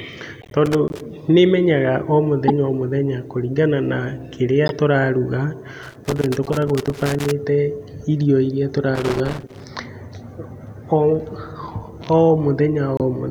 tondũ nĩ menyaga o mũthenya, o mũthenya kũringana na kĩrĩa tũraruga, tondũ nĩ tũkoragwo tũbangĩte irio iria tũraruga. O mũthenya, o